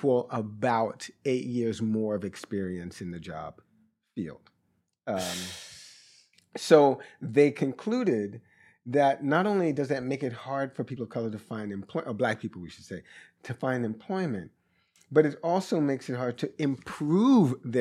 equal about eight years more of experience in the job field. Um, so they concluded that not only does that make it hard for people of color to find employment, or black people, we should say, to find employment, but it also makes it hard to improve their